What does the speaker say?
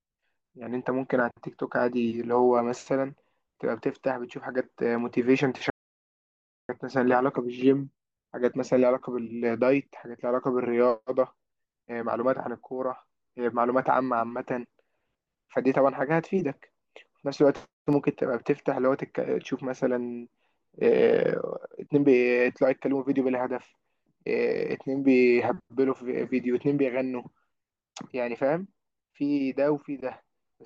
يعني انت ممكن على التيك توك عادي اللي هو مثلا تبقى بتفتح بتشوف حاجات موتيفيشن تشجعك حاجات مثلا ليها علاقة بالجيم حاجات مثلا ليها علاقة بالدايت حاجات ليها علاقة بالرياضة آه، معلومات عن الكورة آه، معلومات عامة عامة فدي طبعا حاجة هتفيدك في نفس الوقت ممكن تبقى بتفتح اللي هو تك... تشوف مثلا آه، اتنين بيطلعوا يتكلموا فيديو بلا هدف آه، اتنين بيهبلوا في فيديو اتنين بيغنوا يعني فاهم في ده وفي ده